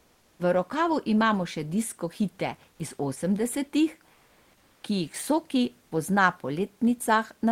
V rokavu imamo še disko hite iz osemdesetih, ki jih Soki pozna po letnicah